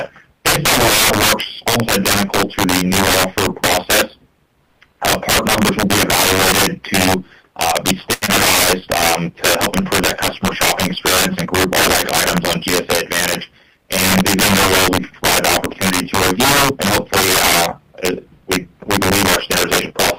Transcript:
Baseline mod works almost identical to the new offer process. Uh, part numbers will be evaluated to uh, be standardized um, to help improve that customer shopping experience and group all like items on GSA Advantage. And the vendor will provide the opportunity to review and hopefully uh, uh, we, we believe our standardization process